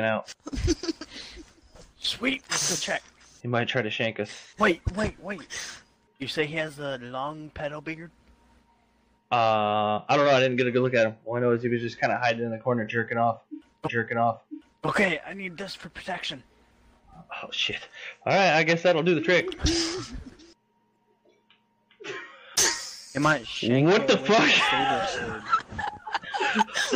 out. Sweet, let's go check. He might try to shank us. Wait, wait, wait. You say he has a long pedal beard? Uh, I don't know. I didn't get a good look at him. All I know is he was just kind of hiding in the corner, jerking off. Okay, I need this for protection. Oh shit. Alright, I guess that'll do the trick. Am I What the fuck?